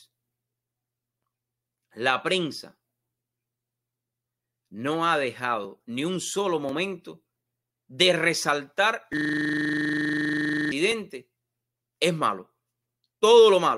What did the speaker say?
la prensa no ha dejado ni un solo momento de resaltar lo presidente es malo. Todo lo